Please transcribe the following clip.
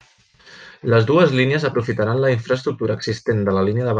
Les dues línies aprofitaran la infraestructura existent de la línia